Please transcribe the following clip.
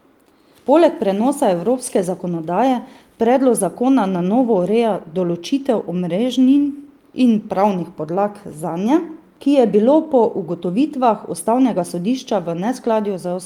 Poleg prenosa evropske zakonodaje predlog zakona na novo ureja določitev omrežnin in pravnih podlag zanje, ki je bilo po ugotovitvah ustavnega sodišča v neskladju z